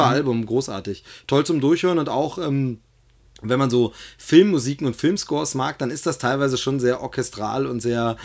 mhm. Album, großartig. Toll zum Durchhören und auch, ähm, wenn man so Filmmusiken und Filmscores mag, dann ist das teilweise schon sehr orchestral und sehr